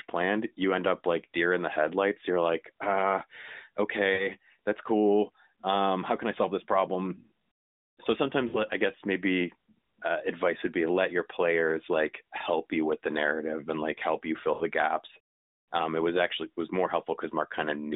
planned, you end up like deer in the headlights. You're like, uh, okay, that's cool. Um, how can I solve this problem? So sometimes, let, I guess maybe uh, advice would be let your players like help you with the narrative and like help you fill the gaps. Um, it was actually it was more helpful because Mark kind of knew